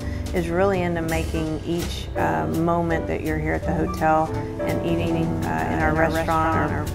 is really into making each uh, moment that you're here at the hotel and eating uh, in our restaurant or